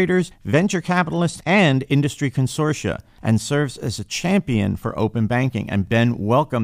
venture capitalists, and industry consortia, and serves as a champion for open banking. And Ben, welcome